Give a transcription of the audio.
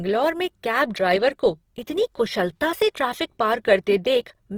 बैंगलोर में cab driver को इतनी कुशलता से ट्रैफिक पार करते देख